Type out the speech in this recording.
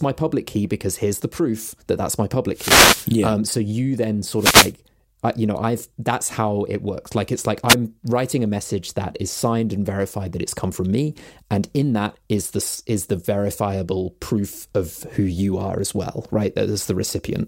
my public key," because here's the proof that that's my public key. Yeah. Um, so you then sort of like uh, you know, I've that's how it works. Like it's like I'm writing a message that is signed and verified that it's come from me, and in that is this is the verifiable proof of who you are as well, right? That is the recipient.